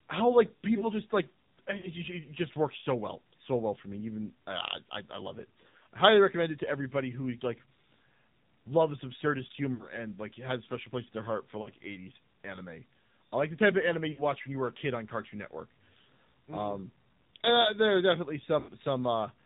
how like people just like it just works so well, so well for me. Even uh, I, I, I love it. I highly recommend it to everybody who like loves absurdist humor and like has a special place in their heart for like 80s anime. I like the type of anime you watched when you were a kid on Cartoon Network. Mm. Um, and, uh, there are definitely some some uh,